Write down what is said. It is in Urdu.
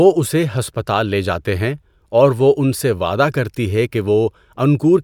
وہ اسے ہسپتال لے جاتے ہیں اور وہ ان سے وعدہ کرتی ہے کہ وہ انکور